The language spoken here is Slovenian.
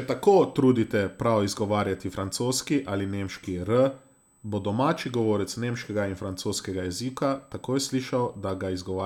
tako trudite prav izgovarjati francoski ali nemški r, bo domači govorec nemškega in francoskega jezika takoj slišal, da ga